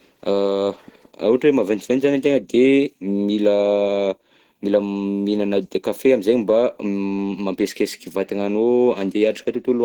raha ohatra hoe maventiventy zany antegna de mila, mila mihinana dekafe amizay mba m- mampihesikesiky vatagnanao andeha hiatrika tontolo